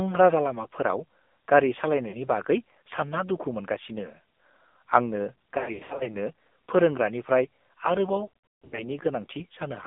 राजालामाफोराव गारि सालायनायनि बागै सानना दुखु मोनगासिनो, आंनो गारि सालायनो फोरोंग्रानिफ्राय आरोबाव फोरोंथायनि गोनांथि जानो